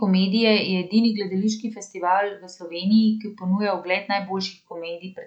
komedije je edini gledališki festival v Sloveniji, ki ponuja ogled najboljših komedij